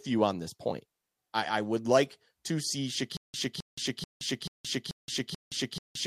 you on this point. I, I would like to see Shakir